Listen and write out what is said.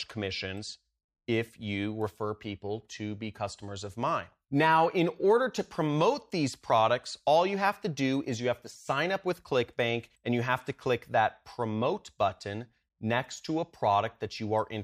commissions if you refer people to be customers of mine. Now, in order to promote these products, all you have to do is you have to sign up with ClickBank and you have to click that promote button next to a product that you are